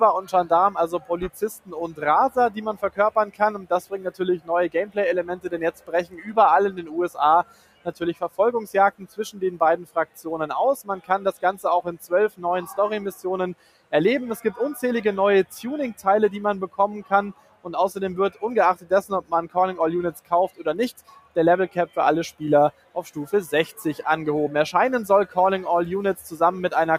und Gendarmen, also Polizisten und Raser, die man verkörpern kann. Und das bringt natürlich neue Gameplay-Elemente, denn jetzt brechen überall in den USA natürlich Verfolgungsjagden zwischen den beiden Fraktionen aus. Man kann das Ganze auch in zwölf neuen Story-Missionen erleben. Es gibt unzählige neue Tuning-Teile, die man bekommen kann. Und außerdem wird, ungeachtet dessen, ob man Calling All Units kauft oder nicht, der Level Cap für alle Spieler auf Stufe 60 angehoben. Erscheinen soll Calling All Units zusammen mit einer